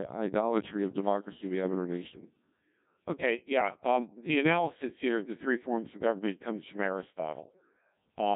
idolatry of democracy we have in our nation. Okay, yeah. Um, the analysis here of the three forms of government comes from Aristotle.